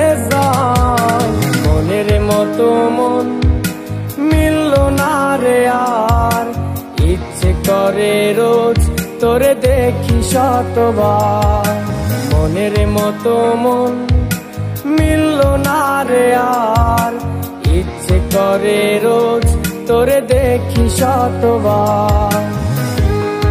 যাই মনের মতো মন মিলল না রে আর ইচ্ছে করে রোজ তোরে দেখি শতবার মনের মতো মন মিলল না রে আর ইচ্ছে করে রোজ তোরে দেখি শতবার